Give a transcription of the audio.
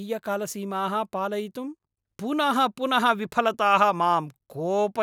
वित्तीयकालसीमाः पालयितुं पुनः पुनः विफलताः मां कोपयन्ति।